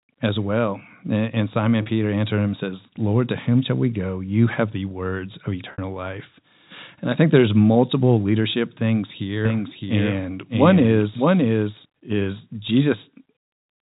as well? And, and Simon Peter answered him and says, Lord, to whom shall we go? You have the words of eternal life. And I think there's multiple leadership things here. And one is, is Jesus,